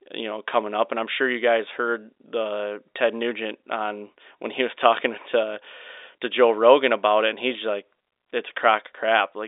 you know, coming up, and I'm sure you guys heard the Ted Nugent on when he was talking to to Joe Rogan about it, and he's like, "It's a crock of crap. Like